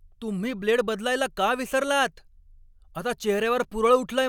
तुम्ही ब्लेड बदलायला का विसरलात? आता चेहऱ्यावर पुरळ उठलंय